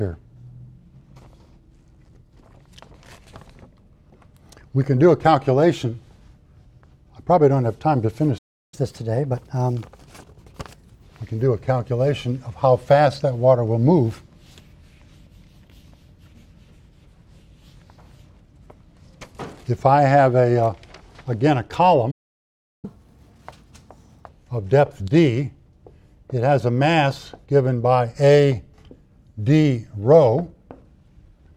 We can do a calculation. I probably don't have time to finish this today, but um, we can do a calculation of how fast that water will move. If I have a, uh, again, a column of depth d, it has a mass given by A d rho